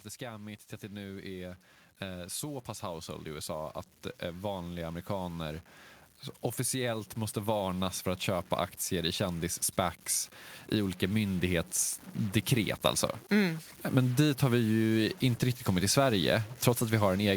lite skammigt till att det nu är eh, så pass household i USA att eh, vanliga amerikaner officiellt måste varnas för att köpa aktier i kändis-SPACs i olika myndighetsdekret alltså. Mm. Men dit har vi ju inte riktigt kommit i Sverige, trots att vi har en